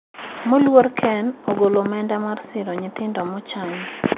Moluor ken ogolo omenda mar siro nyithindo mochany